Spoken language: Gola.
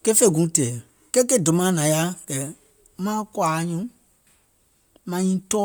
ke fè guùŋ tɛ̀ɛ̀, kɛɛ ke dòmaȧŋ nȧŋ yaȧ kɛ̀ maaŋ kòȧ nyùùŋ maŋ nyiŋ tɔɔ̀,